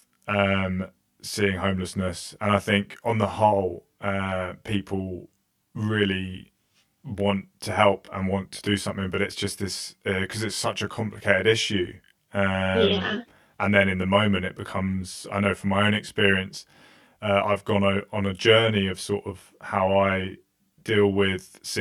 um, seeing homelessness, and I think on the whole, uh, people really want to help and want to do something, but it's just this because uh, it's such a complicated issue. Um, yeah. And then in the moment, it becomes. I know from my own experience, uh, I've gone on a journey of sort of how I deal with